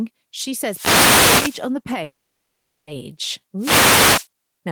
She says, put your rage on the page. Ooh.